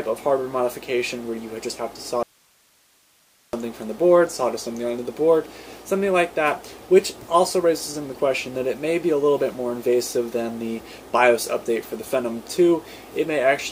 of hardware modification where you would just have to solder something from the board, solder something onto the board, something like that, which also raises in the question that it may be a little bit more invasive than the BIOS update for the Phenom 2. It may actually